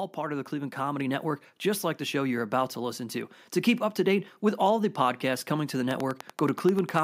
part of the Cleveland Comedy Network, just like the show you're about to listen to. To keep up to date with all the podcasts coming to the network, go to